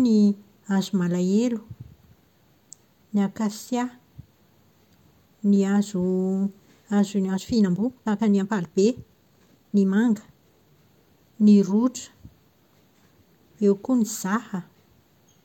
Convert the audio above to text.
ny hazo malahzlo, ny akasia. Ny hazo hazo fihinam-boa tahaka ny ampalibe, ny manga, ny rotra, eo koa ny zaha,